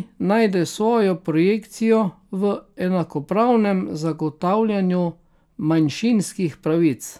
najde svojo projekcijo v enakopravnem zagotavljanju manjšinskih pravic.